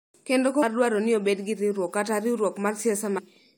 kendo mar dwaro ni obed gi riwruok kata riwruok mar siasa